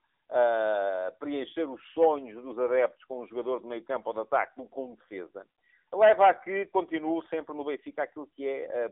uh, preencher os sonhos dos adeptos com um jogador de meio campo ou de ataque do que com defesa leva a que continuo sempre no Benfica aquilo que é a